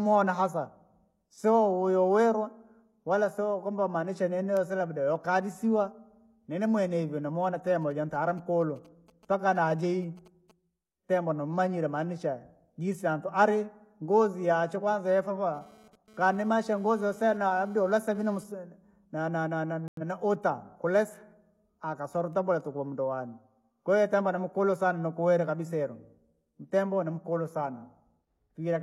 ninamwona hasa, sio huyo wera. Wala sio kwamba maanisha nene usilabda youkadisiwa, ninimwene ivo namwona tembo janta nkuulu, mpana najii. Tembo nummanyira maanisha jisankoali nozi yachwe kwanza yasofaa, kane maisha ngozi yasana labda lasana vina msa- na- na- naota, kulasi akasolo tabora tuku munduwane. Kwahiyo tembo namukulu sana nukuele kabisa yira, tembo nimkulu sana